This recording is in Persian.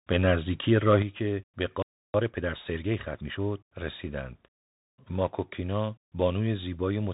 به نزدیکی راهی که به قار پدر سرگی ختم شد، رسیدند. ماکوکینا بانوی زیبای